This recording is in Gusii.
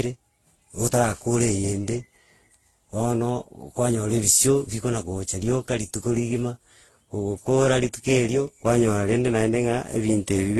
otarakora eyende, bono, kwanyora ebisio bikona gocha rioka rituko rigima, kogokora, rituko erio, kwanyora rende naende ng'a ebinto ebi